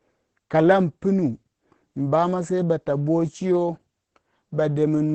kalan punu mba ma ba to bochiyo ba demon